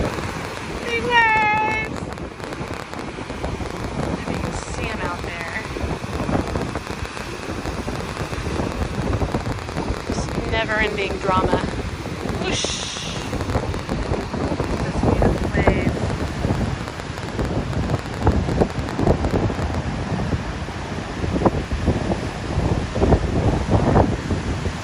waves! Maybe you see them out there. Just never ending drama.